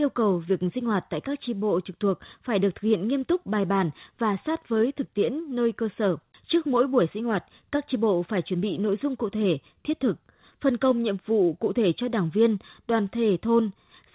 yêu cầu việc sinh hoạt tại các chi bộ trực thuộc phải được thực hiện nghiêm túc bài bản và sát với thực tiễn nơi cơ sở. Trước mỗi buổi sinh hoạt, các chi bộ phải chuẩn bị nội dung cụ thể, thiết thực, phân công nhiệm vụ cụ thể cho đảng viên, đoàn thể thôn,